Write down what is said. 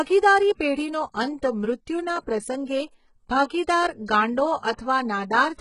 ભાગીદારી પેઢીનો અંત મૃત્યુના પ્રસંગે ભાગીદાર ગાંડો અથવા નાદાર